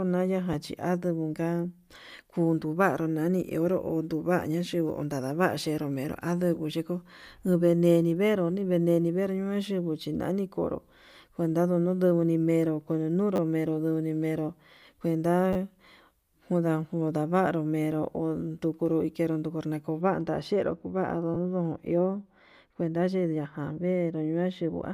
nayajan chi ha tunka kundu varuu nani ionru no'o tuvaña chinuu va'a xhenro menró ndadudu yukuu nune venii nenuu uni niveri, xhinguu chinani kunru kuentadu nuni niveru kunu nunu menró yunduni mero kuenta kundavaruu meru undukuru menró nduku nakuva'a xanchenru kuvaru undo iho kuenta chedia ján veeru ñuan xhikua.